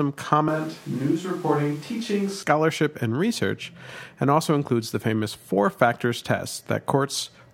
comment, news reporting, teaching, scholarship, and research, and also includes the famous four factors test that courts